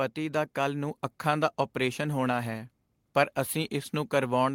ਪਤੀ ਦਾ ਕੱਲ੍ਹ ਨੂੰ ਅੱਖਾਂ ਦਾ ਅਪਰੇਸ਼ਨ ਹੋਣਾ ਹੈ ਪਰ ਅਸੀਂ ਇਸ ਨੂੰ ਕਰਵਾਉਣ